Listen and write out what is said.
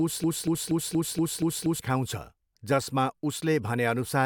देखाउँछ जसमा उसले भनेअनुसार